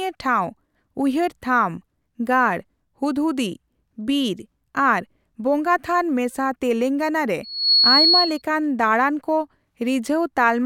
ᱴᱷᱟᱣ, ᱩᱭᱦᱟᱹᱨ ᱛᱷᱟᱢ, ᱜᱟᱲ, ᱦᱩᱫᱦᱩᱫᱤ, ᱵᱤᱨ, ᱟᱨ ᱵᱚᱸᱜᱟᱛᱷᱟᱱ ᱢᱮᱥᱟ ᱛᱮᱞᱮᱝᱜᱟᱱᱟ ᱨᱮ ᱟᱭᱢᱟ ᱞᱮᱠᱟᱱ ᱫᱟᱲᱟᱱ ᱠᱚ ᱨᱤᱡᱷᱟᱹᱣ ᱛᱟᱞᱢᱟ